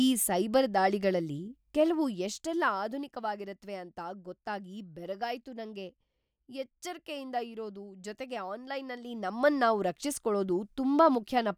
ಈ ಸೈಬರ್ ದಾಳಿಗಳಲ್ಲಿ ಕೆಲ್ವು ಎಷ್ಟೆಲ್ಲ ಆಧುನಿಕವಾಗಿರತ್ವೆ ಅಂತ ಗೊತ್ತಾಗಿ ಬೆರಗಾಯ್ತು ನಂಗೆ! ಎಚ್ಚರ್ಕೆಯಿಂದ ಇರೋದು, ಜೊತೆಗೆ ಆನ್‌ಲೈನಲ್ಲಿ ನಮ್ಮನ್ನ್ ನಾವು ರಕ್ಷಿಸ್ಕೊಳದು ತುಂಬಾ ಮುಖ್ಯನಪ.